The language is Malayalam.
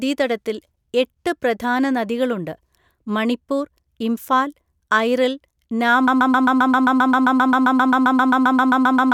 നദീതടത്തിൽ എട്ട് പ്രധാന നദികളുണ്ട്, മണിപ്പൂർ, ഇംഫാൽ, ഐറിൽ, നാംബുൾ,